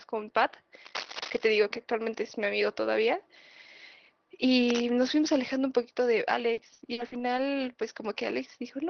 con Pat, que te digo que actualmente es mi amigo todavía. Y nos fuimos alejando un poquito de Alex y al final pues como que Alex dijo,